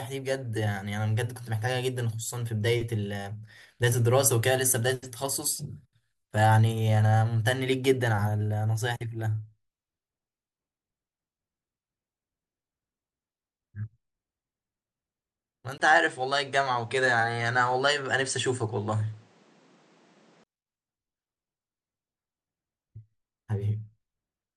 دي بجد يعني انا بجد كنت محتاجها جدا خصوصا في بدايه ال... بدايه الدراسه وكده لسه بدايه التخصص فيعني انا ممتن ليك جدا على النصايح دي كلها ما انت عارف والله الجامعه وكده يعني انا والله ببقى نفسي اشوفك والله حبيبي